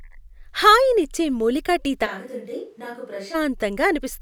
హాయినిచ్చే మూలికా టీ తాగుతుంటే నాకు ప్రశాంతంగా అనిపిస్తుంది.